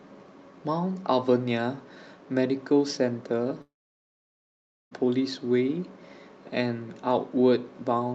Mount Alvernia Medical Centre Biopolis Way and Outward Bound